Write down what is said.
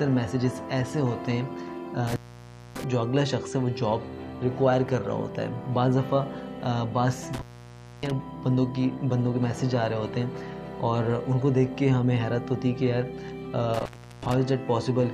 messages ऐसे होते हैं जो अगला शख्स है वो जॉब रिक्वायर कर रहा होता है बाज़ दफ़ा बस बंदों की बंदों के मैसेज आ रहे होते हैं और उनको देख के हमें हैरत होती है कि यार इज़ डेट पॉसिबल